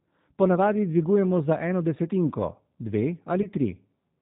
Ponavadi dvigujemo za eno desetinko, dve ali tri.